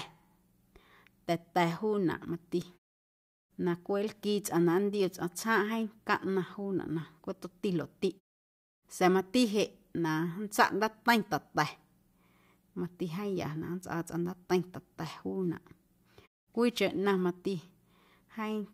ta̱ta̱ juunaꞌ mati na cweꞌ nlquii tsꞌaⁿ na nntio tsꞌaⁿ tsjaaⁿꞌ jeeⁿ caꞌnaⁿ juunaꞌ na cweꞌ tomti luaꞌtiꞌ sa̱a̱ mati jeꞌ na nntsaꞌ ndaateiⁿ ta̱ta̱ mati jeeⁿ ya na nntsꞌaa tsꞌaⁿ ndaateiⁿ ta̱ta̱ juunaꞌ cwiicheⁿ ꞌnaⁿ mati jeeⁿ